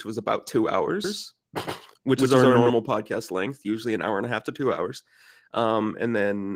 was about two hours, which is our normal podcast length, usually an hour and a half to two hours. Um, and then